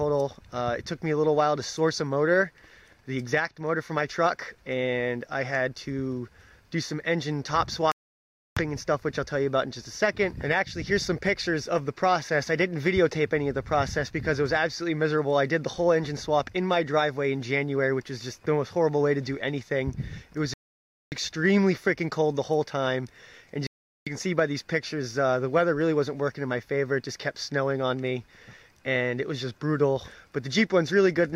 total. Uh, it took me a little while to source a motor, the exact motor for my truck, and I had to do some engine top swapping and stuff, which I'll tell you about in just a second. And actually, here's some pictures of the process. I didn't videotape any of the process because it was absolutely miserable. I did the whole engine swap in my driveway in January, which is just the most horrible way to do anything. It was extremely freaking cold the whole time. And you can see by these pictures, uh, the weather really wasn't working in my favor. It just kept snowing on me and it was just brutal. But the Jeep one's really good